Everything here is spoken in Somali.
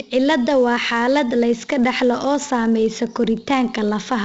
cilada waa xaalad la iska dhaxlo oo saamaysa koritaanka lafaha.